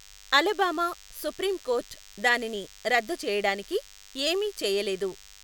Alabama Supreme Court దానిని రద్దు చేయడానికి ఏమీ చేయలేదు.